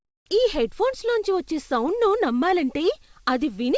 ఈ హెడ్ఫోన్స్ లోంచి వచ్చే సౌండ్ను నమ్మాలంటే అది విని